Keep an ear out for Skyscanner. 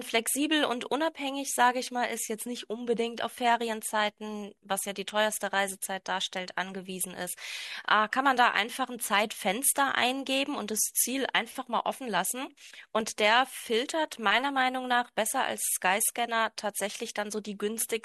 flexibel und unabhängig, sage ich mal, ist jetzt nicht unbedingt auf Ferienzeiten, was ja die teuerste Reisezeit darstellt, angewiesen ist, äh, kann man da einfach ein Zeitfenster eingeben und das Ziel einfach mal offen lassen. Und der filtert meiner Meinung nach besser als Skyscanner tatsächlich dann so die günstigsten